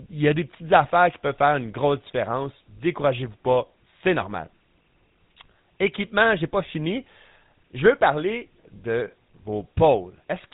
il y a des petites affaires qui peuvent faire une grosse différence. Découragez-vous pas, c'est normal. Équipement, j'ai pas fini. Je veux parler de vos pôles. Est-ce